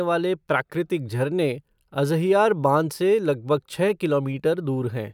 वाले प्राकृतिक झरने अज़हियार बाँध से लगभग छः किलोमीटर दूर हैं।